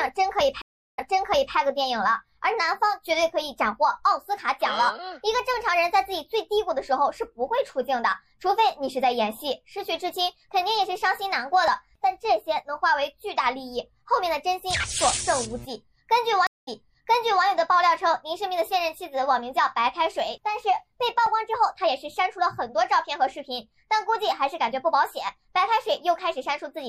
真可以拍个电影了，而男方绝对可以斩获奥斯卡奖了。一个正常人在自己最低谷的时候是不会出镜的，除非你是在演戏。失去至亲肯定也是伤心难过的，但这些能化为巨大利益，后面的真心所剩无几。根据网友的爆料称，林世明的现任妻子网名叫白开水，但是被曝光。他也是删除了很多照片和视频，但估计还是感觉不保险。白开水又开始删除自己